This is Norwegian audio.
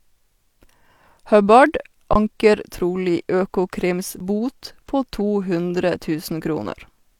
Hubbard anker trolig Økokrims bot på 200.000 kroner.